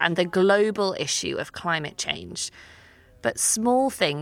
and the global issue of climate change. But small things